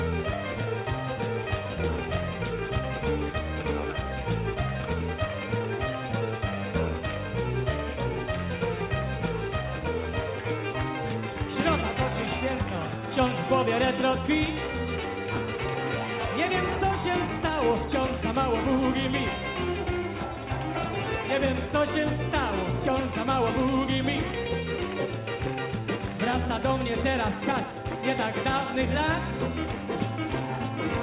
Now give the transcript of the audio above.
wciąż w głowie retro tkwi. Nie wiem co się stało, wciąż za mało bugi mi. Nie wiem co się stało, wciąż za mało bugi mi. Wraca do mnie teraz czas nie tak dawnych lat.